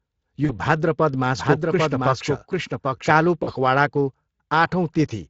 यो भाद्रपद मासको कृष्ण पक्ष, कालो पखवाडाको आठौँ तिथि,